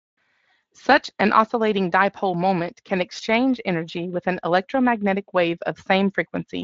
Such an oscillating dipole moment can exchange energy with an electromagnetic wave of same frequency.